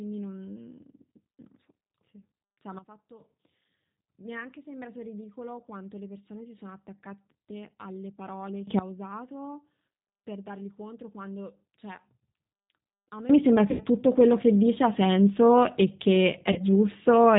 quindi non, non lo so. Sì. Cioè, mi ha fatto... Mi è anche sembrato ridicolo quanto le persone si sono attaccate alle parole che ha usato per dargli contro quando, cioè, a me mi sembra che tutto quello che dice ha senso e che è giusto